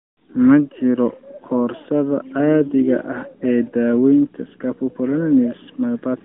Ma jiro koorsada caadiga ah ee daaweynta scapupoperoneal myopathy.